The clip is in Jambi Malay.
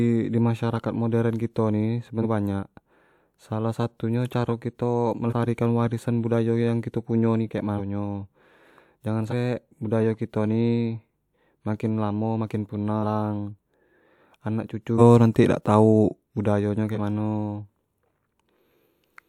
di masyarakat moderen kito ni sebenarnyo banyak, salah satu nyo caro kito melestarikan kewarisan budayo yang kito punyo ni kek mano nyo jangan sampe budayo kito ni makin lamo makin punah, ilang, anak cucu kito nanti dak tau budayo nyo mano